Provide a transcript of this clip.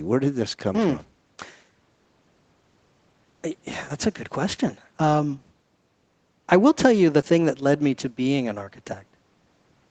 Where did this come mm. from? I, yeah, that's a good question. Um, I will tell you the thing that led me to being an architect.